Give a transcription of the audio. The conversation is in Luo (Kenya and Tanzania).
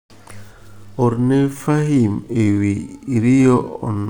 orne Fahim ewi rio